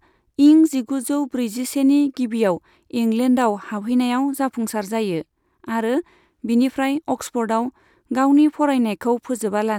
इं जिगुजौ ब्रैजिसेनि गिबियाव इंलेन्डनाव हाबहैनायाव जाफुंसार जायो, आरो बिनिफ्राय अक्सफर्डआव गावनि फरायनायखौ फोजोबालासे